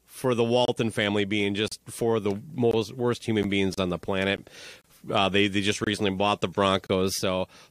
for the Walton family being just for the most worst human beings on the planet. Uh, they they just recently bought the Broncos, so